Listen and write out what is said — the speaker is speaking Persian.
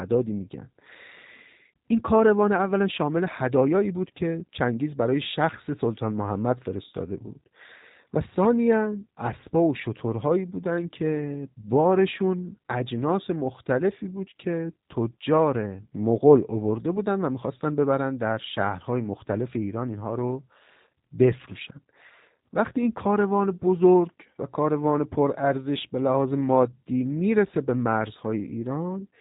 اعدادی میگن این کاروان اولا شامل هدایایی بود که چنگیز برای شخص سلطان محمد فرستاده بود و ثانیا اسبا و شترهایی بودند که بارشون اجناس مختلفی بود که تجار مغول اوورده بودن و میخواستن ببرن در شهرهای مختلف ایران اینها رو بفروشن وقتی این کاروان بزرگ و کاروان پر ارزش به لحاظ مادی میرسه به مرزهای ایران